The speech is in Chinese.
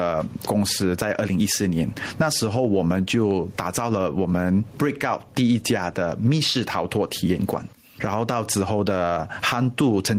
个公司在二零一四年那时候，我们就打造了我们 Breakout 第一家的密室逃脱体验馆，然后到之后的憨度沉